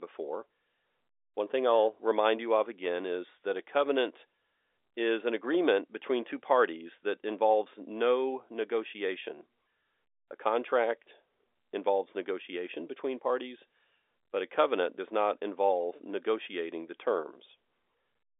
before. One thing I'll remind you of again is that a covenant is an agreement between two parties that involves no negotiation. A contract involves negotiation between parties, but a covenant does not involve negotiating the terms.